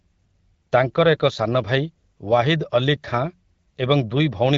ତାଙ୍କର ଏକ ସାନ ଭାଇ, ୱାହିଦ୍ ଅଲୀ ଖାଁ ଏବଂ ଦୁଇ ଭଉଣୀ